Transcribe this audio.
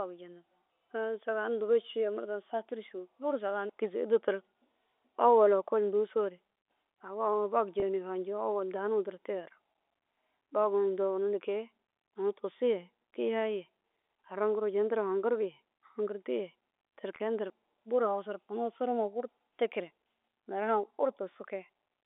bag jeni ru sahun dûba cûu ye murdom saã tûrusu bur sahun kîzeyi dutur. Ôwol au ekol nûsoore au aũ ai bag jeniga ncoo ôwolu dahu numa duro te irig bagu intoo unu nike tusuu ye kiyai ye arŋkiroo jentiroo haŋkirig ye hakirdi ye ti kee ndirig. Buru asurug unnu suruma buru tikire mire na buru tusuu kee